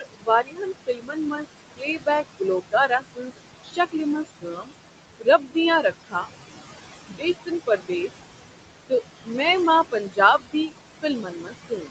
واریاہن فلمن منٛز پلے بیک گلوکاراہ سٕنزِ شکلہِ مَنٛز کأم رب دیاں رکھاں، ڈیسن پردیس تہٕ میں ماں پنجاب دی فِلمن منٛز کٲم۔